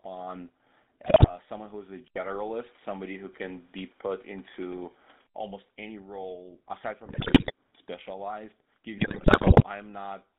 upon uh, someone who's a generalist, somebody who can be put into almost any role aside from very specialized. Give you an example. I'm not